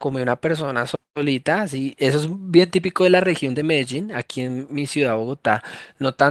come una persona solita, así, eso es bien típico de la región de Medellín, aquí en mi ciudad, Bogotá, no